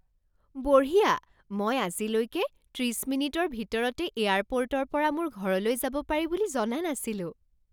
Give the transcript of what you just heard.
বঢ়িয়া! মই আজিলৈকে ত্ৰিছ মিনিটৰ ভিতৰতে এয়াৰপৰ্টৰ পৰা মোৰ ঘৰলৈ যাব পাৰি বুলি জনা নাছিলোঁ।